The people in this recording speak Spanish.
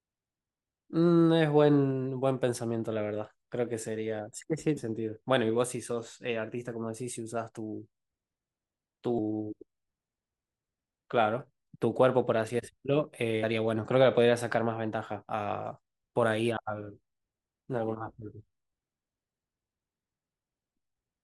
Mm, es buen, buen pensamiento, la verdad. Creo que sería... Sí, sí, sentido. Bueno, y vos si sos eh, artista, como decís, si usás tu, tu Claro, tu cuerpo, por así decirlo, eh, estaría bueno. Creo que le podría sacar más ventaja a, por ahí a, a- en algunos aspectos.